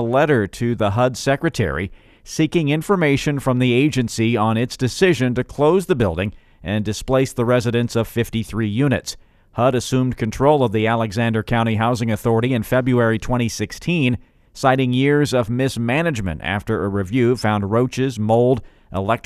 letter to the HUD secretary seeking information from the agency on its decision to close the building and displace the residents of 53 units. HUD assumed control of the Alexander County Housing Authority in February 2016, citing years of mismanagement after a review found roaches, mold, electrical